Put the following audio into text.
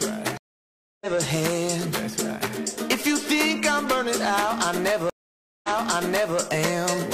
ever had. If you think I'm burning out, I never am.